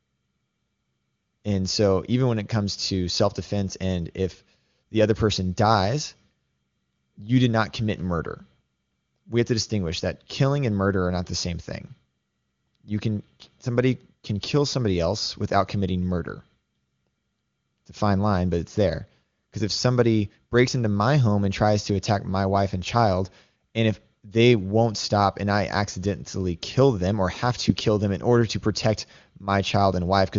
And so, even when it comes to self defense, and if the other person dies, you did not commit murder. We have to distinguish that killing and murder are not the same thing. You can, somebody can kill somebody else without committing murder. It's a fine line, but it's there. Because if somebody breaks into my home and tries to attack my wife and child, and if they won't stop and I accidentally kill them or have to kill them in order to protect my child and wife because